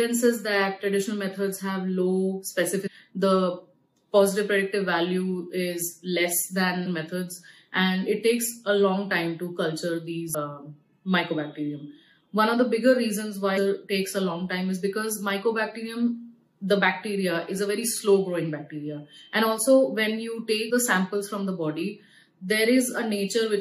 evidences that traditional methods have low specificity. The positive predictive value is less than methods and it takes a long time to culture these uh, mycobacterium one of the bigger reasons why culture takes a long time is because mycobacterium the bacteria is a very slow growing bacteria and also when you take the samples from the body there is a nature which